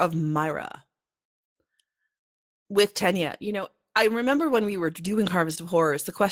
of Myra with Tenya, you know, I remember when we were doing Harvest of Horrors, the